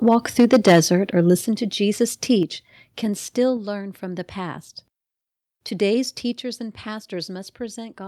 walk through the desert or listen to Jesus teach can still learn from the past. Today's teachers and pastors must present